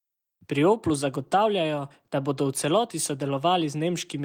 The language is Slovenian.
Pri Oplu zagotavljajo, da bodo v celoti sodelovali z nemškimi